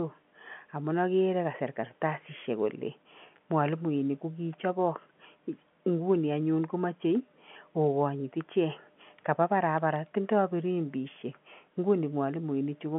amu agere kasir kartasishek kole mwalimuinik kokichobok. Nguno komachei oganyit ichek, kapa parapara tindoi firimbishek nguni mwalimuinichu